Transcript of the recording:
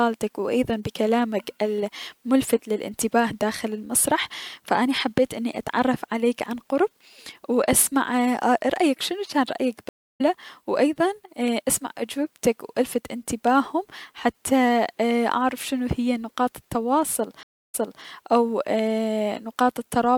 و ايضا بكلامك الملفت للأنتباه داخل المسرح، و اني حبيت انو اتعرف عليك عن قرب و أسمع رأيك شنو جان رأيك بالحفلة و ايضا اسمع اجوبتك و الفت انتباههم اي- حتى اعرف شنو هي نقاط التواصل او اي- نقاط الترابط